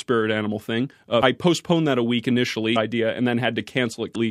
spirit animal thing. Uh, I postponed that a week initially, idea, and then had to cancel it completely